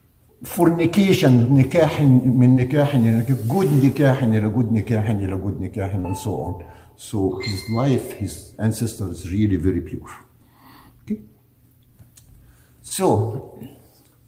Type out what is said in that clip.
fornication نكاح min نكاح good nikah إلى good نكاح إلى good نكاح and so on so his life his ancestors is really very pure okay so